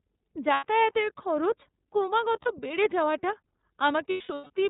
যাতায়াতের খরচ ক্রমাগত বেড়ে যাওয়াটা আমাকে সত্যিই